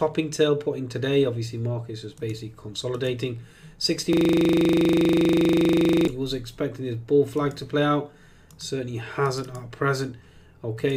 topping tail putting today, obviously markets is basically consolidating. 60 certainly was expecting this bull flag to play out. Certainly hasn't at present. Okay,